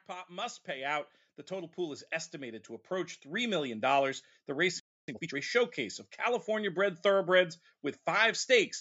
jackpot must pay out. The total pool is estimated to approach $3 million. The racing will feature a showcase of California bred thoroughbreds with five stakes,